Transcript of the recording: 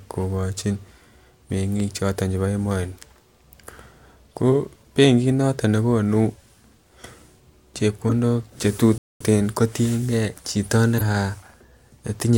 Kokochin mengik choton chebo emoni ko benki noton nekonu chepkondok chetuten kotuliyengee chito neka